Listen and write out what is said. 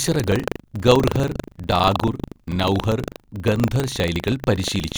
മിശ്റകൾ ഗൗർഹർ, ഡാഗുർ, നൗഹർ, ഖന്ദർ ശൈലികൾ പരിശീലിച്ചു.